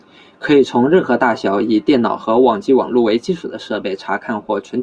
可以从任何大小以电脑和网际网路为基础的设备查看或存